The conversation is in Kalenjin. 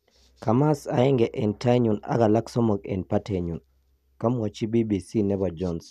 kamaas aeng en tainyun ak alak somok en patenyun ,� kamwachi BBC nepo Jones